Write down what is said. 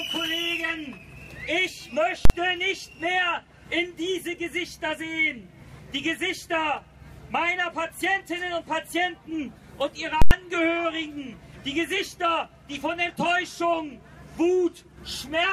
Kollegen, ich möchte nicht mehr in diese Gesichter sehen die Gesichter meiner Patientinnen und Patienten und ihrer Angehörigen, die Gesichter, die von Enttäuschung, Wut,